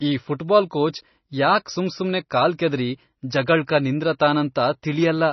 ಈ football coach ಯಾಕ್ ಸುಮ್ಸುಮ್ನೆ ಕಾಲ್ ಕೆದರಿ ಜಗಳ್ಕ ನಿಂದ್ರತಾನಂತ ತಿಳಿಯಲ್ಲಾ.